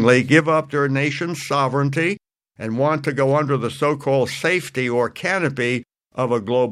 give up their nation's sovereignty and want to go under the so called safety or canopy of a global